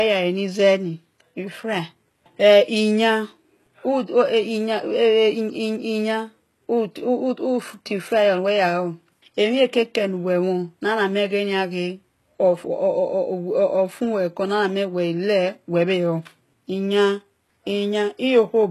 yan ya e̱ niize ni e fry iya uti fry yor nu ivet yan ya o̱ emhre kebe nuweh mhon nuwe yan na mie wel wel le ovu wei ko iya-iyokhobo